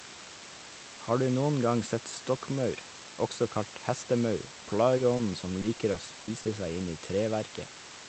Har du noen gang sett stokkmaur, også kalt hestemaur, plageånden som liker å spise seg inn i treverket?